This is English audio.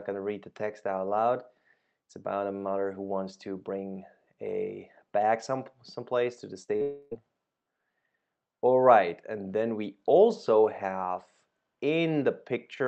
going to read the text out loud. It's about a mother who wants to bring a bag some someplace to the station all right, and then we also have in the picture